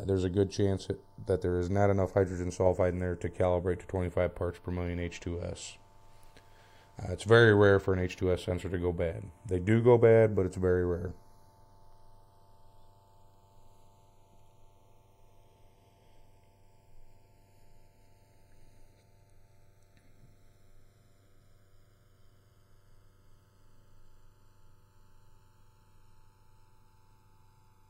there's a good chance that, that there is not enough hydrogen sulfide in there to calibrate to 25 parts per million H2S. Uh, it's very rare for an H2S sensor to go bad. They do go bad, but it's very rare.